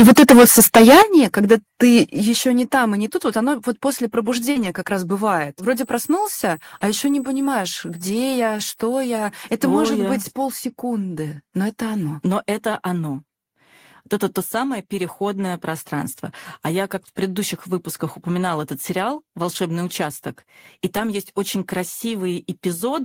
вот это вот состояние, когда ты еще не там и не тут, вот оно вот после пробуждения как раз бывает. Вроде проснулся, а еще не понимаешь, где я, что я. Это О, может я. быть полсекунды, но это оно. Но это оно. Вот это то самое переходное пространство. А я, как в предыдущих выпусках упоминал этот сериал «Волшебный участок», и там есть очень красивые эпизоды